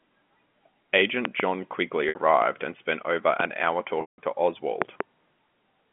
Agent John Quigley arrived and spent over an hour talking to Oswald.